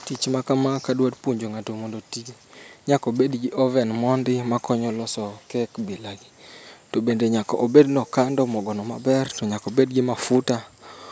Tich makama kadwa puonjo ng'ato mondo otim nyaka obed gi oven mon di makonyo loso cake bilagi. Okando mogono maber to nyaka obed gi n mafuta